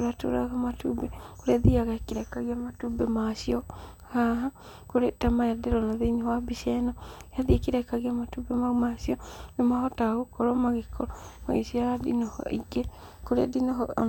ĩgĩtũratũraga matumbĩ, kũrĩa ĩthiyaga ĩkĩrekagia matumbĩ macio haha, ta maya ndĩrona thĩiniĩ wa mbica ĩno. Yathiĩ ĩkĩrekagia matumbĩ macio mayo nĩmakoragwo magĩciara ndinoho ingĩ, kũrĩa ndinoho ona